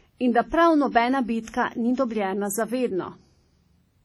In da prav nobena bitka ni dobljena za vedno.